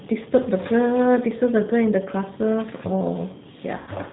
disturb the girl disturb the girl in the classes or ya